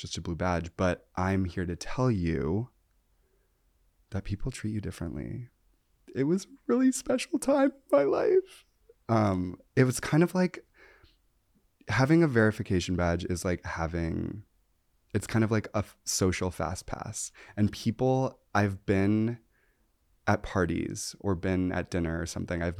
just a blue badge. But I'm here to tell you that people treat you differently it was a really special time in my life. Um, it was kind of like having a verification badge is like having it's kind of like a f- social fast pass. And people I've been at parties or been at dinner or something, I've